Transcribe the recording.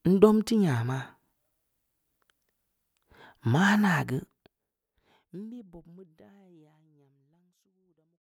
ndomti nyama maa naa geu, nbeh bob mu daa yaa nyam langsii wuoo, mu